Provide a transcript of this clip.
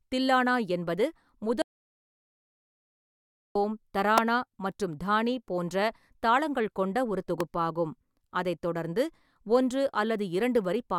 தில்லனா என்பது முதல் தோம், தரானா மற்றும் தானி போன்ற தாளங்கள் கொண்ட ஒரு தொகுப்பாகும், அதைத் தொடர்ந்து ஒன்று அல்லது இரண்டு வரி